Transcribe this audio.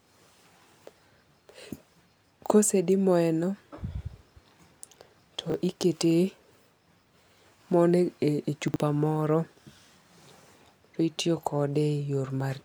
Kosedi moye no, to ikete mo no e chupa moro to itiyo kode e yor mar